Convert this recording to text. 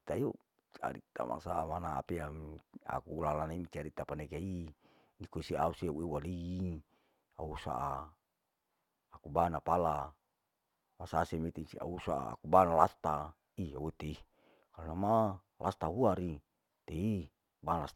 taio, carita masawana hp amu, aku lala nehi mi carita paneke hi, ikosi au si waii, au saa bana pala saase mete tisiu au usaa aku bana lasta, ihho tehi ana ma lasta huari, tei pa